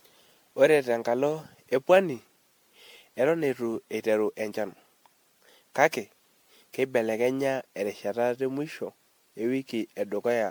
Ore te nkalo e Pwani, eeton eitu eiteru enchan, kake keibelekenya erishata te musho ewiki e dukuya